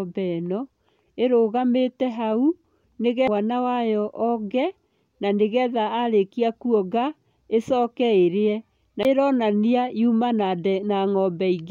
ng'ombe ĩno, ĩrũgamĩte hau, nĩgetha mwana wayo onge, na nĩ getha arĩkia kuonga, ĩcoke ĩrĩe na ĩronania yuma na ng'ombe ingĩ,